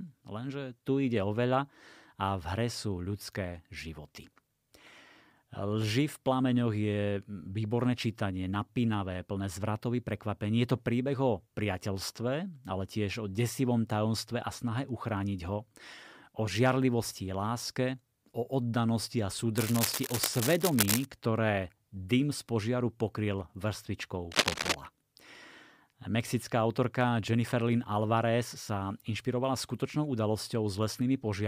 Hm, lenže tu ide o veľa a v hre sú ľudské životy. Lži v plameňoch je výborné čítanie, napínavé, plné zvratový prekvapení. Je to príbeh o priateľstve, ale tiež o desivom tajomstve a snahe uchrániť ho, o žiarlivosti, láske, o oddanosti a súdržnosti, o svedomí, ktoré dym z požiaru pokryl vrstvičkou popola. Mexická autorka Jennifer Lynn Alvarez sa inšpirovala skutočnou udalosťou s lesnými